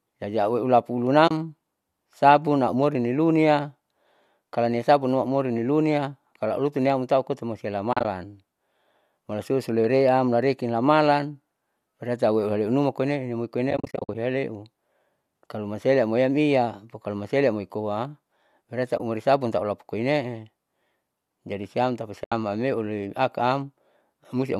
Jadi aueu ulapulunam sapunamori nilunia kaloni sapunua niamori nilunia kalo lutuniam tahu koatati maselamalan malasosoleream lareken lamalan barati au halinuma koinee amoikonee amoikoinee brati ausiale. kalo masih ada amoiam iya, kalo masih ada amoiam koa berati amori sabun tau au pupurine'e. jadi siam tapasiam ameioli aka am musti